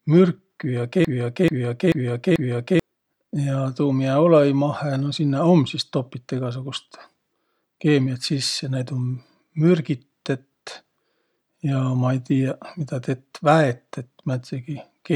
mürkü ja keemiät Ja tuu, miä olõ-õi mahhe, no sinnäq um sis topit egäsugust keemiät sisse. Näid um mürgitet ja ma ei tiiäq, midä tett, väetet määntsegi